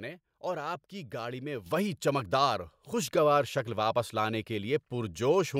اور آپ کی گاڑی میں وہی چمکدار، خوشگوار شکل واپس لانے کے لیے پرجوش